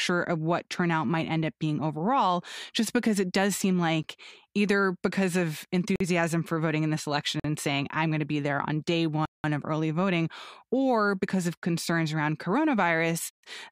of what turnout might end up being overall, just because it does seem like either because of enthusiasm for voting in this election and saying, I'm going to be there on day one of early voting, or because of concerns around coronavirus,